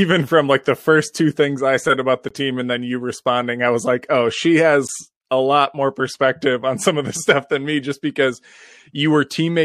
even from like the first two things I said about the team and then you responding, I was like, oh, she has a lot more perspective on some of the stuff than me just because you were teammates